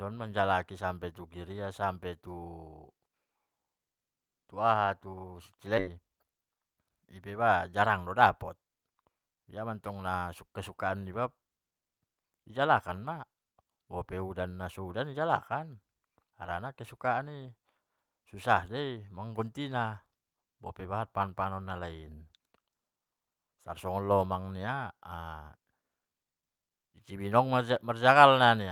ison manjalaki sampe tu griya sampe tu aha tu lenci, inpe jarang do dapot biamantong na kesukaan niba di jalakan ma. bope na udan so udan di jalakan harana kesukaan i. susah doi mangganti na bope bahat panganon-panganon nalain, tarsongon lomang nia idia dong parjagal na nia